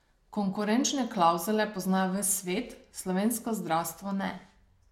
Konkurenčne klavzule pozna ves svet, slovensko zdravstvo ne.